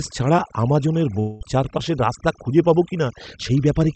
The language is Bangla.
ছাড়া আমাজনের চারপাশে রাস্তা খুঁজে পাবো কিনা সেই ব্যাপারে